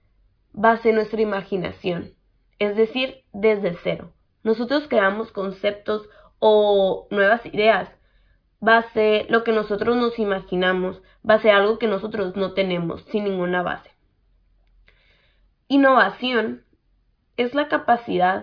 base nuestra imaginación, es decir, desde cero. Nosotros creamos conceptos o nuevas ideas base lo que nosotros nos imaginamos, base algo que nosotros no tenemos sin ninguna base. Innovación es la capacidad